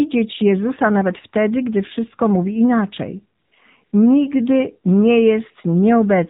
widzieć Jezusa nawet wtedy, gdy wszystko mówi inaczej. Nigdy nie jest nieobecny,